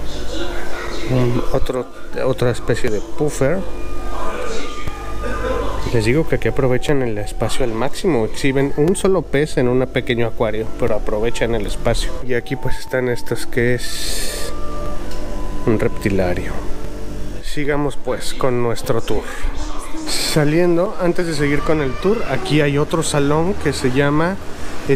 otra especie de puffer les digo que aquí aprovechan el espacio al máximo, exhiben un solo pez en un pequeño acuario, pero aprovechan el espacio. Y aquí pues están estos que es un reptilario. Sigamos pues con nuestro tour. Saliendo, antes de seguir con el tour, aquí hay otro salón que se llama